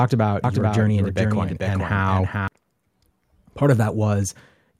talked about your journey into Bitcoin and how part of that was